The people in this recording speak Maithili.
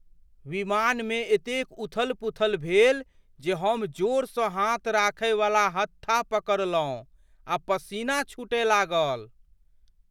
विमानमे एतेक उथल पुथल भेल जे हम जोरसँ हाथ राखय वाला हत्था पकड़लहुँ आ पसीना छूटय लागल।